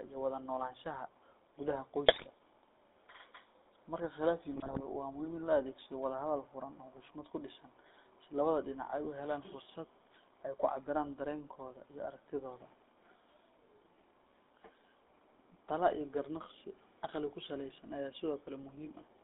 iyo wada noolaanshaha gudaha qoyska. Marka khilaaf yimaado, waa muhiim in la adeegsado wadahadal furan oo xushmad ku dhisan si labada dhinac ay u helaan fursad ay ku cabbiraan dareenkooda iyo aragtidooda. Talo iyo garnaqsi caqli ku saleysan ayaa sidoo kale muhiim ah,